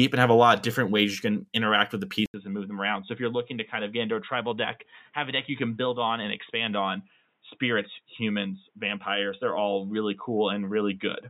and have a lot of different ways you can interact with the pieces and move them around. So if you're looking to kind of get into a tribal deck, have a deck you can build on and expand on. Spirits, humans, vampires, they're all really cool and really good.